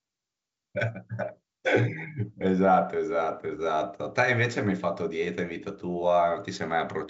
Esatto, esatto, esatto. Te invece mi hai fatto dieta in vita tua, non ti sei mai